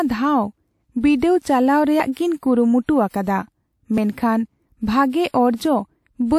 ᱫᱷᱟᱣ ᱵᱤᱰᱟᱹᱣ ᱪᱟᱞᱟᱣ ᱨᱮᱭᱟᱜᱤᱧ ᱠᱩᱨᱩᱢᱩᱴᱩ ᱟᱠᱟᱫᱟ ᱢᱮᱱᱠᱷᱟᱱ ᱵᱷᱟᱜᱮ ᱚᱨᱡᱚ